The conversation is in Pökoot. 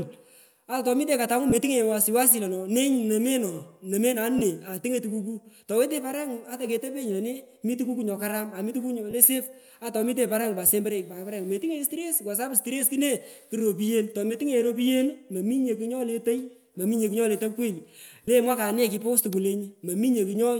ata tomitenyi katangu thetutanginyine wasiwasi loho nenyu nomenon nonenanu ne atungonyi tukuku towetenyi parenyu ata ketopenyi lone mi tukutu ayokaram ami tukutu nyole safe mitenyi parengu pat semborenyi parenyu pat metungonyinye stress kwa sapu stress kune kuropuyen tometungonyinye ropuyenumominye kugh nyoletoi mominye kugh nyoletoi kweli lo mwakanuye kipus tukwun lenyu mominye kugh nyomo